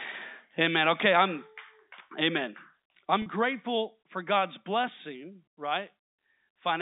Amen. Okay, I'm Amen. I'm grateful for God's blessing, right?